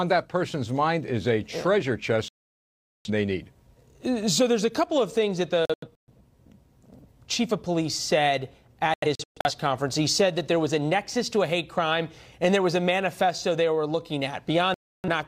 that person's mind is a treasure chest they need. So there's a couple of things that the chief of police said at his press conference. He said that there was a nexus to a hate crime and there was a manifesto they were looking at. Beyond not